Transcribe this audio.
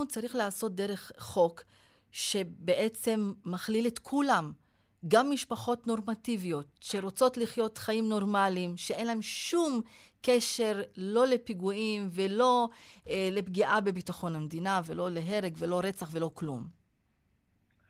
צריך לעשות דרך חוק שבעצם מכליל את כולם, גם משפחות נורמטיביות שרוצות לחיות חיים נורמליים, שאין להם שום קשר לא לפיגועים ולא אה, לפגיעה בביטחון המדינה ולא להרג ולא רצח ולא כלום?